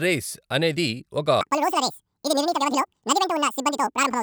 Race అనేది ఒక పలురోజుల రేస్, ఇది నిర్ణీత వ్యవధిలో నది వెంట ఉన్న సిబ్బంది తో ప్రారంభమవుతుంది.